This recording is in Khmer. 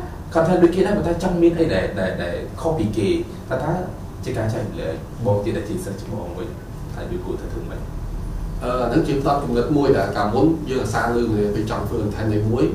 content ដូចគេដែរបើតើចង់មានអីដែលដែល copy គេតើតើជាការចែករំលែកបងទៀតដែលជាសិស្សច្បងវិញថាយើងគួរតែធ្វើម៉េចអឺនឹងជាផ្ដោតកម្រិតមួយដែលកាលមុនយើងអាសាលឺគ្នាពេលចង់ធ្វើ content មួយ